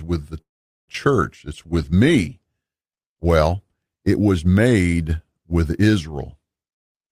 with the church, it's with me. Well, it was made with Israel.